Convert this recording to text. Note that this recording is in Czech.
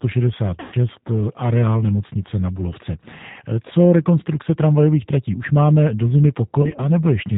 166 eh, areál nemocnice na Bulovce. Eh, co rekonstrukce tramvajových tratí? Už máme do zimy pokoj, anebo ještě